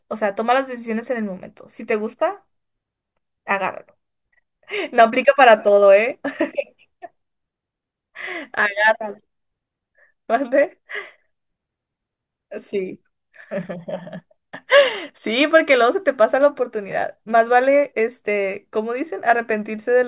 O sea, toma las decisiones en el momento. Si te gusta, agárralo. No aplica para todo, ¿eh? Agárralo. ¿Mande? Sí. Sí, porque luego se te pasa la oportunidad. Más vale, este, como dicen, arrepentirse de